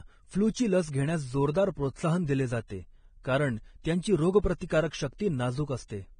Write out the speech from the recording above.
फ्लूची लस घेण्यास जोरदार प्रोत्साहन दिले जाते, कारण त्यांची रोगप्रतिकारक शक्ती नाजूक असते.